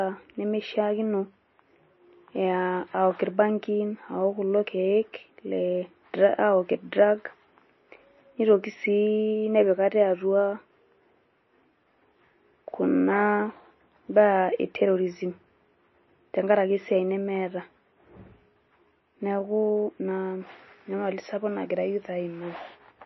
nemeishiakino aa aok ilbangin aok kulo kiek le aok drug neitoki sii nepik ate atua kuna baa e terrorism tenkaraki esiai nemeeta. Niaku ina enyamali sapuk nagira youth aimaa.